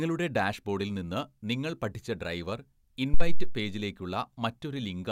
നിങ്ങളുടെ ഡാഷ്‌ബോഡിൽ നിന്ന് നിങ്ങൾ പഠിച്ച ഡ്രൈവർ ഇൻവൈറ്റ് പേജിലേക്കുള്ള മറ്റൊരു ലിങ്കാണ്